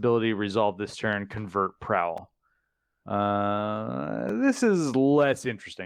ability resolved this turn, convert Prowl. Uh, this is less interesting